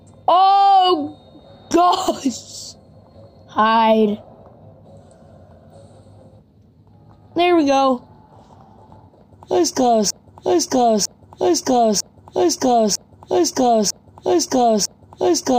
Oh gosh! Hide. There we go. That's close.